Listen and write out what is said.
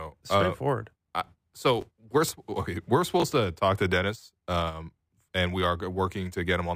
though. Straightforward. Uh, so we're okay, we're supposed to talk to Dennis, um, and we are working to get him on